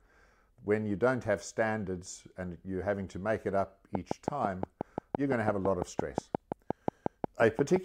When you don't have standards and you're having to make it up each time, you're going to have a lot of stress a particular